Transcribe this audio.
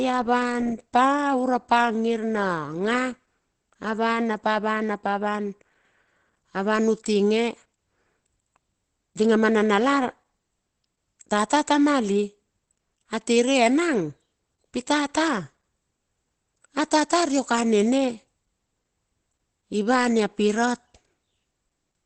aia vanpa urepangir na anga, avan apa vanapa, avan utinge, tinge ma nanalar, tata tamali, a tiri, enang pit tata? A tata rioka nene, ivan ia apirat,